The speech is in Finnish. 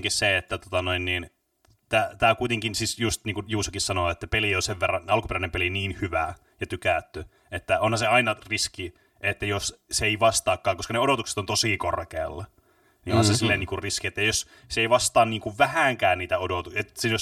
se, että tota noin, niin, tämä kuitenkin siis just niin kuin Juusokin sanoi, että peli on sen verran, alkuperäinen peli niin hyvää ja tykätty, että onhan se aina riski, että jos se ei vastaakaan, koska ne odotukset on tosi korkealla, niin on mm-hmm. se silleen niin kuin riski, että jos se ei vastaa niin kuin vähänkään niitä odotuksia, että siis jos,